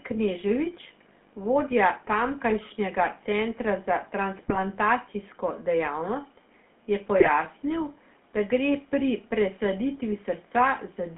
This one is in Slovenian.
Kneževič, vodja tamkajšnjega centra za transplantacijsko dejavnost, je pojasnil, da gre pri presaditvi srca za